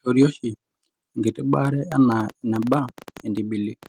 keishoori oshi enkiti baare anaa eneba entibili